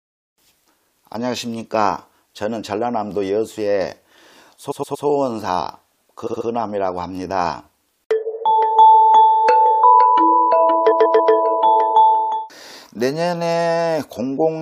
안녕하십니까 저는 전라남도 여수의 소원사 근암이라고 합니다 내년에